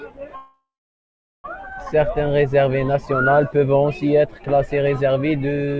Certaines réserves nationales peuvent aussi être classées Réserve de